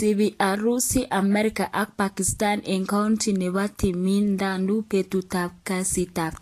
isibii Urusi, America ak Pakistan eng county nebo Tamil Nadu betutab kasitab